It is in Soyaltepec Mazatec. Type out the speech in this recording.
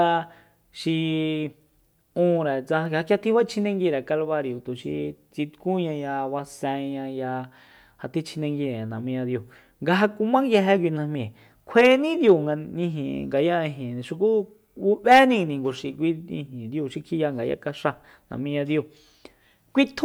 xi unre tsa ja k'ia tjifachjinenguire kalbario tuxi tsikunñaya baseñaya ja tjichjinenguire namiña diu nga ja kumá nguije kui najmi kjuaeni diu nga ijin ngaya ijin xuku bub'éni ninguxi kui diu xi kjiya ngaya kaxáa namíña diu